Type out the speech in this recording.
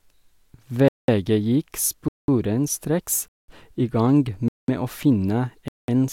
VG gikk sporenstreks i gang med å finne en